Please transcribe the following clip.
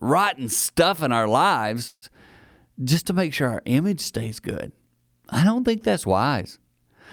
rotten stuff in our lives just to make sure our image stays good. I don't think that's wise.